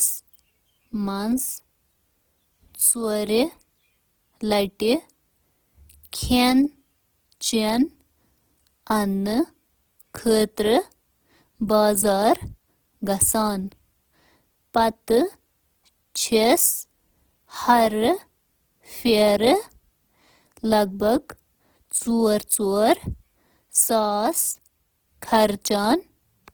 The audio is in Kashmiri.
دۄہ کھیٚن تہٕ باقٕے چیٖز ہیٚنَس منٛز گُزاران اَوسَط یہِ آسہِ أکِس رٮ۪تس منٛز اَوسَط. پنژاہ ۔شیٹھ- ۔